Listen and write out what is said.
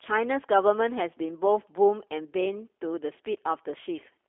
China's government has been both boon and bane to the speed of the shift